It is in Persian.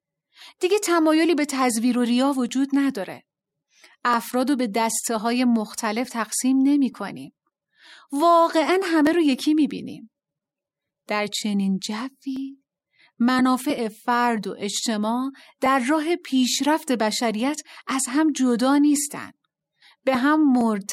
دیگه تمایلی به تزویر و ریا وجود نداره افراد رو به دسته های مختلف تقسیم نمی کنیم واقعا همه رو یکی میبینیم. در چنین جوی منافع فرد و اجتماع در راه پیشرفت بشریت از هم جدا نیستن، به هم